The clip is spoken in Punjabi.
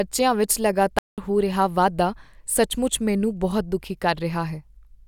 ਖ਼ਰਚਿਆਂ ਵਿੱਚ ਲਗਾਤਾਰ ਹੋ ਰਿਹਾ ਵਾਧਾ ਸੱਚਮੁੱਚ ਮੈਨੂੰ ਬਹੁਤ ਦੁੱਖੀ ਕਰ ਰਿਹਾ ਹੈ।